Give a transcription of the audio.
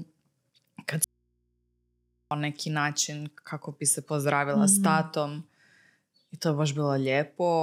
kad neki način kako bi se pozdravila s mhm. tatom i to je baš bilo lijepo